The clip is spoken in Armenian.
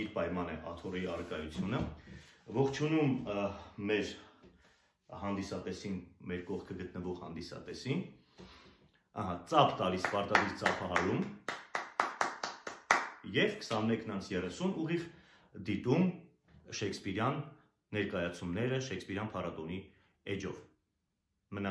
պայման է աթորի արկայությունը, ողջունում մեր հանդիսատեսին, մեր կողքը գտնվող հանդիսատեսին, Ահա, ծափ տալիս պարտադիր ծափահարում եւ 21:30 ուղիղ դիտում Շեքսպիրյան ներկայացումները Շեքսպիրյան փառատոնի էջով։